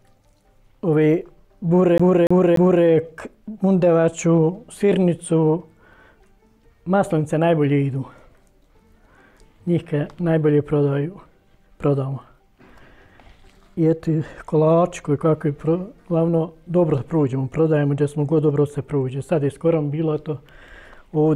ove burek, mundevaču, sirnicu, maslanice najbolje idu njihke najbolje prodaju, prodamo. I eto kolač koji kako je, glavno dobro prođemo, prodajemo gdje smo god dobro se prođe. Sad je skoro bilo to ovdje